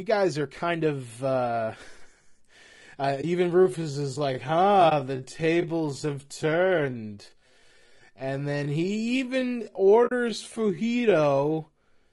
guys are kind of." Uh, uh even Rufus is like, "Huh, the tables have turned," and then he even orders Fuhito